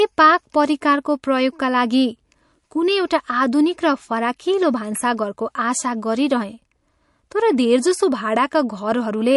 पाक परिकारको प्रयोगका लागि कुनै एउटा आधुनिक र फराकिलो भान्साघरको आशा गरिरहेँ तर धेर जसो भाडाका घरहरूले